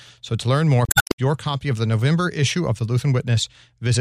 So to learn more, your copy of the November issue of the Lutheran Witness. Visit